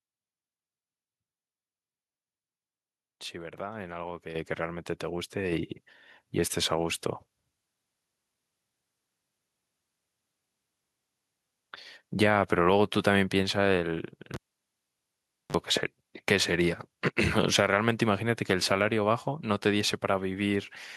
Sí, ¿verdad? En algo que, que realmente te guste y, y estés a gusto. Ya, pero luego tú también piensas el, que, ser- que sería. O sea, realmente imagínate que el salario bajo no te diese para vivir